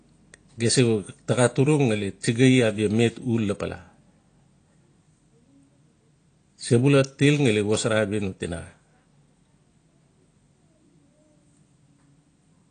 gem se taxa turung ngali tsigai abia met uul lapala. Sebula til ngali xosara abia no tinaxa.